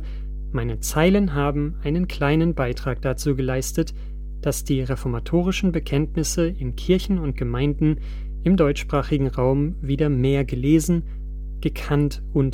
meine Zeilen haben einen kleinen Beitrag dazu geleistet, dass die reformatorischen Bekenntnisse in Kirchen und Gemeinden im deutschsprachigen Raum wieder mehr gelesen, gekannt und